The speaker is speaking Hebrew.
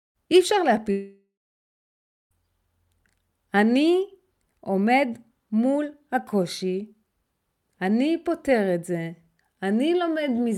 אי אפשר להפיל אני עומד מול הקושי, אני פותר את זה, אני לומד